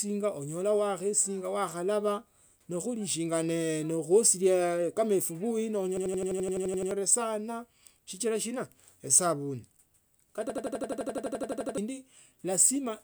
wakhaesinga wakhalaba nokhuli shinga ne khuosia kama esibuyu sino noonyola sina sichila sina esabuni. Kata shindi lasima